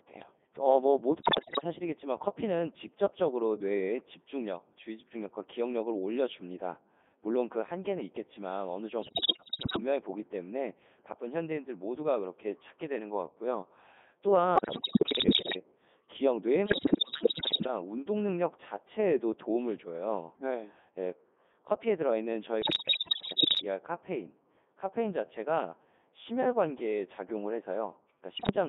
같아요. 어, 뭐 모두 다 아시는 사실이겠지만 커피는 직접적으로 뇌의 집중력, 주의 집중력과 기억력을 올려줍니다. 물론 그 한계는 있겠지만 어느 정도 효과를 분명히 보기 때문에 바쁜 현대인들 모두가 그렇게 찾게 되는 것 같고요. 또한 이렇게 기억 뇌에만 작용하는 게 아니라 운동 능력 자체에도 도움을 줘요. 네. 예, 커피에 들어있는 저희가 이따 더 자세히 얘기할 카페인. 카페인 자체가 심혈관계에 작용을 해서요. 그러니까 심장과